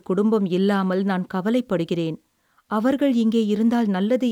குடும்பம் இல்லாமல் நான் கவலைப்படுகிறேன். அவர்கள் இங்கே இருந்தால் நல்லது